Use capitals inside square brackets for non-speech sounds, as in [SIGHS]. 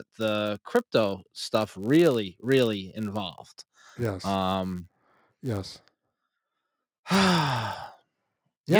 the crypto stuff really really involved yes um yes [SIGHS] [SIGHS] [SIGHS] Yeah,